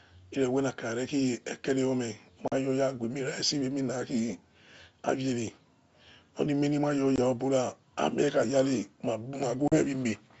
inewenakanya rekhi ekheri ome mayoraguime rice waviele oni ime nimayoyawo bora amiemayare mawe wimeh